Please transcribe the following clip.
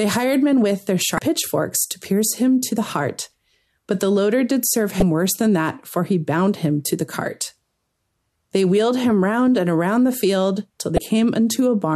They hired men with their sharp pitchforks to pierce him to the heart, but the loader did serve him worse than that, for he bound him to the cart. They wheeled him round and around the field till they came unto a